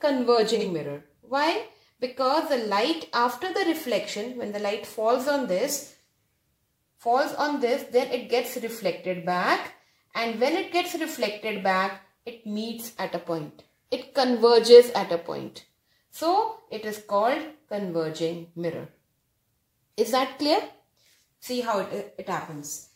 converging mirror. Why? Because the light after the reflection, when the light falls on this, falls on this, then it gets reflected back. And when it gets reflected back, it meets at a point. It converges at a point. So it is called converging mirror. Is that clear? See how it, it happens.